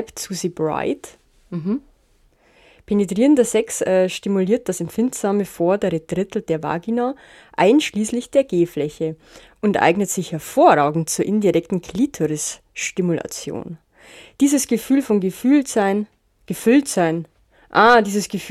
Susie Bright. Mhm. Penetrierender Sex äh, stimuliert das empfindsame vordere Drittel der Vagina, einschließlich der Gehfläche, und eignet sich hervorragend zur indirekten Klitoris-Stimulation. Dieses Gefühl von Gefühltsein, Gefülltsein, ah, dieses Gefühl,